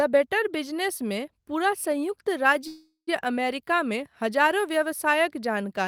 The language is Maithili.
बेटर बिजनेसमे पूरा संयुक्त राज्य अमेरिकामे हजारो व्यवसायक जानकारी